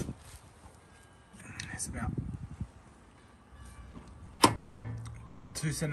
It's about two